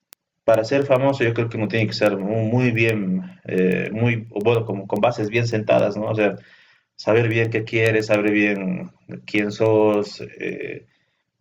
para ser famoso yo creo que uno tiene que ser mu- muy bien, eh, muy, o bueno, como con bases bien sentadas, ¿no? O sea, saber bien qué quieres, saber bien quién sos, eh,